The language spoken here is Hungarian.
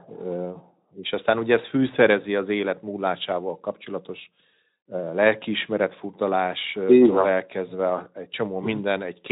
és aztán ugye ez fűszerezi az élet múlásával kapcsolatos eh, lelkiismeret furdalástól elkezdve egy csomó hm. minden, egy